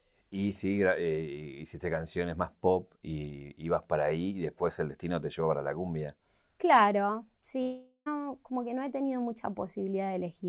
Y sí, eh, hiciste canciones más pop y ibas para ahí y después el destino te llevó para la cumbia. Claro, sí, no, como que no he tenido mucha posibilidad de elegir,